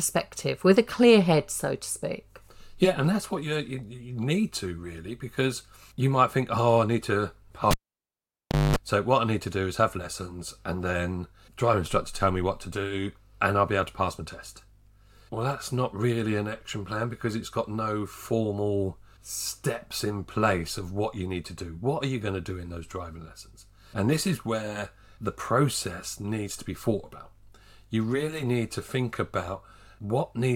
perspective, with a clear head, so to speak. Yeah, and that's what you, you, you need to really because you might think, oh, I need to pass So what I need to do is have lessons and then drive instructor tell me what to do and I'll be able to pass my test. Well, that's not really an action plan because it's got no formal steps in place of what you need to do. What are you going to do in those driving lessons? And this is where the process needs to be thought about. You really need to think about what needs